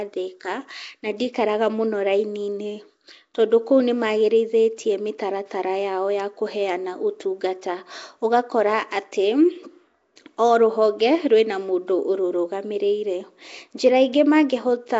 Thika na ndikaraga mũno raini-inĩ tondũ kũu nĩ magĩrithĩtie mĩtaratara yao ya kũheana ũtungata ũgakora atĩ, o rũhonge rwĩna mũndũ ũrũrũgamĩrĩire. Njĩra ingĩ mangĩhota